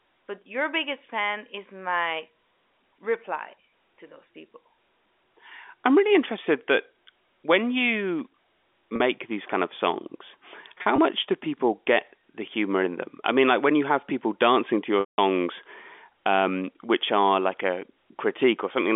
but your biggest fan is my reply to those people. I'm really interested that when you make these kind of songs, how much do people get the humor in them? I mean, like when you have people dancing to your songs, um, which are like a critique or something